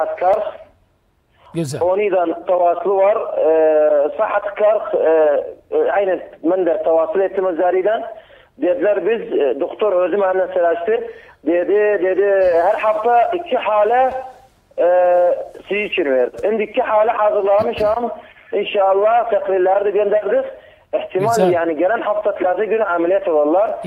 Kars. Güzel. Oniden tevaslı var. E, Sahat Kars e, aynen mender tevaslı ettim özüden. Dediler biz e, doktor özüm benimle selaştı. Dedi dedi her hafta iki hale e, si için verdi. Şimdi iki hale hazırlamışım. İnşallah takrirleri de gönderdik. İhtimal Güzel. yani gelen hafta haftalarda günü ameliyat olanlar.